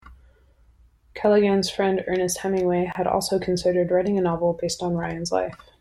Callaghan's friend Ernest Hemingway had also considered writing a novel based on Ryan's life.